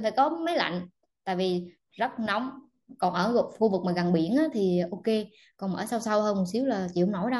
phải có máy lạnh tại vì rất nóng còn ở khu vực mà gần biển á thì ok còn mà ở sâu sâu hơn một xíu là chịu không nổi